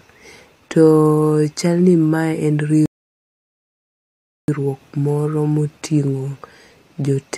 to chalni mae en riwruok moro ma otingo' jotend